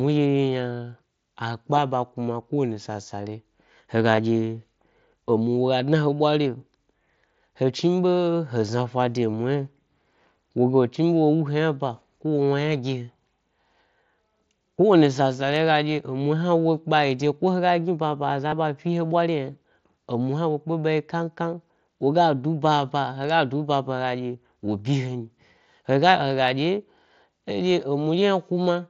ɗye yi yna-a kpa ɓa kima ko wani sasale, hega ɗye-emu woga dna he ɓwari’o, he chni ɓehe za’fna de emu hnayi woga le chniɓe wow u he’yna ba ko wo wna’ yona gi he, ko wani sasale hega ɗye emu hna wo kpayi de ko ha ga gni b aba, aza ba fi he bwari yna, emu hna wo kpe ɓa ye kam-kam woga du b aba hega ɗye-wo, bi he nyi hega’ hega ɗye-eɗye emu ɗye hna kuma